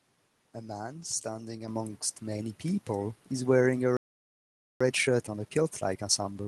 A man, standing amongst many people, is wearing a red shirt and a kiltlike ensemble.